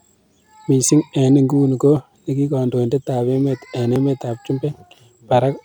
missing en inguni ko nekikondoindetab emet en emetab chumbek Barack